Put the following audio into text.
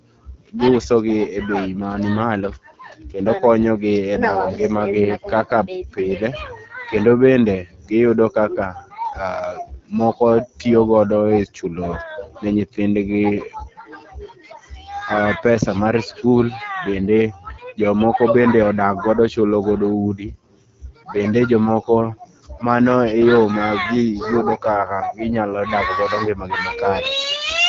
giuso gi e bei mani malo kendo konyogi e loko ngima gi kaka pile kendo bende giyudo kaka moko tio godo e chulo ne nyithindgi, aah pesa mar skul. Bende jomoko bende odak godo chulo godo udi, bende jomoko mano e yoo ma giyudo ka ginyalo dak go ngima margi makare